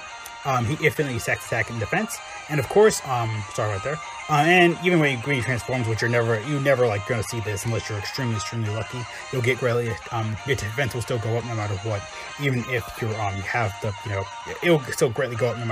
Um, he infinitely stacks attack and defense, and of course, um, sorry right there. Uh, and even when he, transforms, which you're never you never like gonna see this unless you're extremely extremely lucky, you'll get greatly um your defense will still go up no matter what, even if you're um you have the you know it'll still greatly go up no